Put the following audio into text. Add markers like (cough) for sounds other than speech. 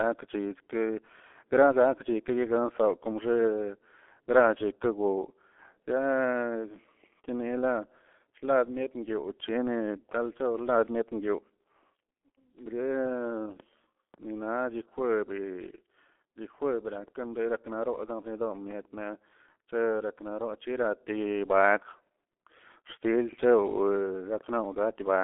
dichkə gradachki kansak gomxe grache ke bow yaar chenila xlad mekwꞌ yoo chenet chad metyowꞌ (hesitation) ninachi jueb dii jueb gratigan zeraknanoroza dedok mietmna cherekniarochi ti bag xsil chewꞌ de gaknaw gatiba